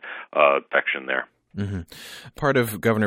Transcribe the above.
uh, direction there. Mm-hmm. part of Governor